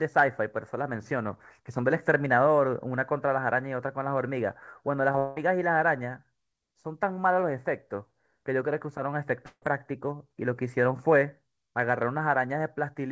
de sci-fi, por eso las menciono, que son del Exterminador, una contra las arañas y otra con las hormigas. Bueno, las hormigas y las arañas son tan malos los efectos que yo creo que usaron efectos prácticos y lo que hicieron fue agarrar unas arañas de plastilina